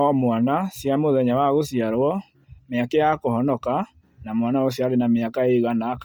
o-mwana cia mĩthenya ya gũciarwo, mĩeke ya kũhonoka, na mwana ũcio arĩ na mĩaka igana